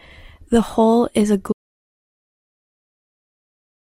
The whole is a